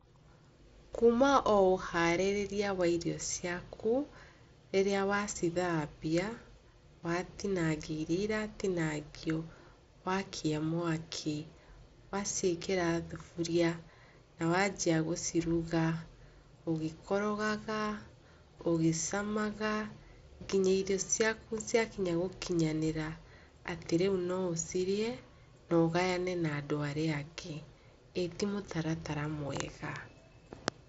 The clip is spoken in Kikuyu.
Kuma o ũharĩrĩria wa iria ciaku rĩrĩa wa cithambia watinangia iria iratinangio, wakia mwaki, waciĩkĩra thaburia na wanjia gũciruga ũgĩkorogaga, ũgĩcamaga nginya irio ciaku ciakinya gũkinyanĩra atĩ rĩu no ũcirĩe na ũgayane na andũ arĩa angĩ, ĩtimũtaratara mwega.